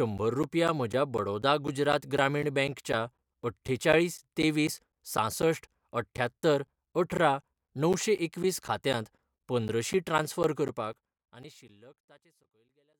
शंबर रुपया म्हज्या बडौदा गुजरात ग्रामीण बँक च्या अठ्ठेचाळीस तेवीस सांसष्ठ अठ्यांत्तर अठरा णवशें एकवीस खात्यांत पंद्रशी ट्रान्स्फर करपाक आनी शिल्लक ताचे सकयल गेल्या